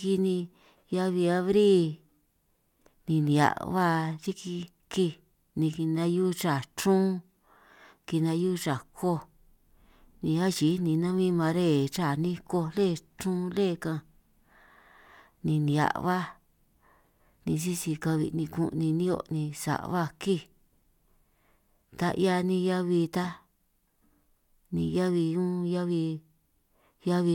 riki nej heabi abri, ni nihia' ba riki kij ni kina'hiu chrun raa chrun, kinahiu ra koj ni achij i ni nabin maree raa nej koj le, chrun lé ka'anj, ni nihia' baj ni sisi kabi ni kun' ni ni'hio' ni sa' ba kij, ta 'hia nej heabi ta ni heabi unn heabi heabi